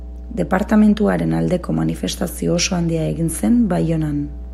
Departamenduaren aldeko manifestazio oso handia egin zen Baionan.